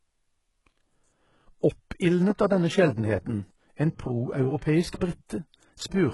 Oppildnet av denne sjeldenheten - en proeuropeisk brite - spurte